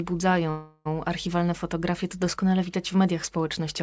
wzbudzają archiwalne fotografie, to doskonale widać w mediach społecznościowych,